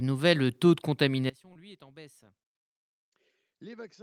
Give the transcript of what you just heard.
nouvelle, le taux de contamination, lui, est en baisse. Les vaccins